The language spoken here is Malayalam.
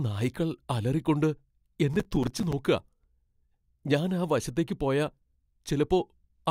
നായ്ക്കൾ അലറിക്കൊണ്ട് എന്നെ തുറിച്ചു നോക്കാ. ഞാൻ ആ വശത്തേക്ക് പോയാ ചിലപ്പോ